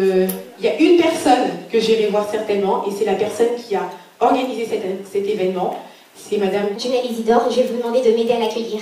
il y a une personne que j'irai voir certainement, et c'est la personne qui a Organiser cet, événement. C'est Madame Junelle Isidore. Je vais vous demander de m'aider à l'accueillir.